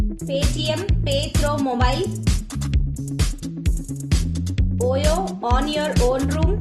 Paytm pay through mobile on your own room.